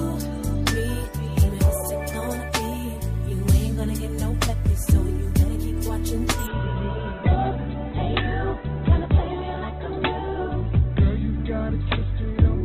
gonna get no peppy, so you better keep watching TV. Look at you, trying to play me like I'm loose. Girl, you've got it twisted on